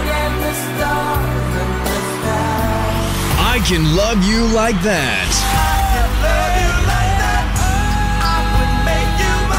and the stars in the sky. I can love you like that.